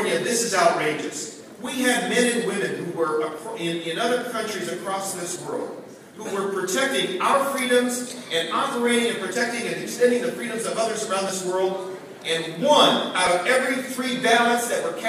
this is outrageous. We had men and women who were in, in other countries across this world who were protecting our freedoms and operating and protecting and extending the freedoms of others around this world. And one out of every three ballots that were